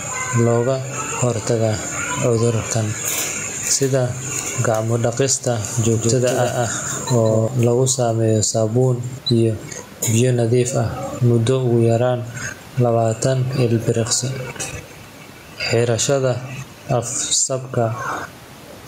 looga hortago cudurkan, sida gacmo dhaqista joogtada ah oo lagu sameeyo saabuun iyo biyo nadiif ah muddo ugu yaraan labaatan ilbiriqsi, xirashada af-saabka